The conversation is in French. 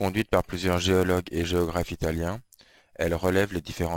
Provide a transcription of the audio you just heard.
Conduites par plusieurs géologues et géographes italiens, elles relèvent les différentes